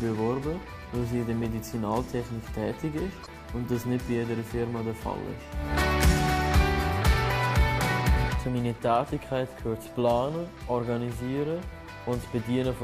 beworben, weil sie in der Medizinaltechnik tätig ist und das nicht bei jeder Firma der Fall ist. Zu meiner Tätigkeit gehört das Planen, Organisieren und das Bedienen